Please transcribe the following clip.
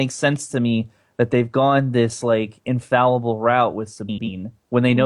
make sense to me that they've gone this like infallible route with Sabine when they know